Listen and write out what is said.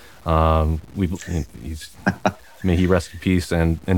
Um, we he's may he rest in peace. And and